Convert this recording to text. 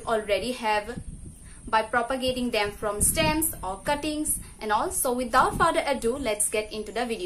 already have by propagating them from stems or cuttings and also, without further ado, let's get into the video.